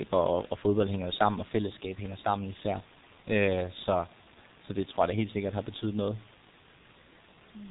og, og fodbold hænger jo sammen, og fællesskab hænger sammen især. Øh, så, så det tror jeg da helt sikkert har betydet noget.